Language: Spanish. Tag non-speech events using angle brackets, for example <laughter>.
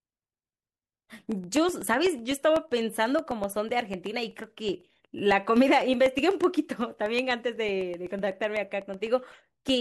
Yo, ¿sabes? Yo estaba pensando como son de Argentina y creo que la comida, <laughs> investigué un poquito también antes de, de contactarme acá contigo,